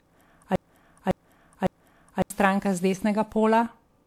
stranka z desnega pola?